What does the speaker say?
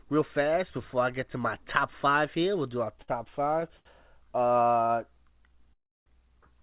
Real fast before I get to my top 5 here, we'll do our top 5. Uh